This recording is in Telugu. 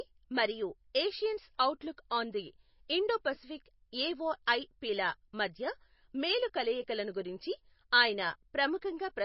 మరియు ASEAN's outlook on the Indo Pacific AOIP ల మధ్య మేలు కలయికలను గురించి ఆయన ప్రముఖంగా